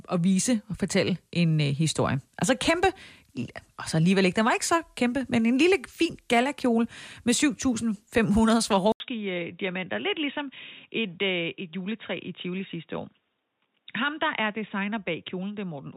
og vise og fortælle en øh, historie. Altså kæmpe, og så alligevel ikke, den var ikke så kæmpe, men en lille fin galakjole med 7.500 Swarovski-diamanter. Øh, Lidt ligesom et, øh, et juletræ i Tivoli sidste år. Ham, der er designer bag kjolen, det er Morten